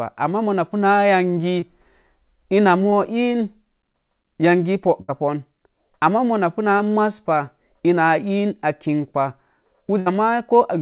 pah, ama mona puna yangi, ina moo iin yangi ii pakapon, ama mona naa maz pah, ina a iin a kinpa nza boo